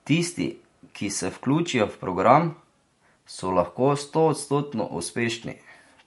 Tisti, ki se vključijo v program, so lahko stoodstotno uspešni,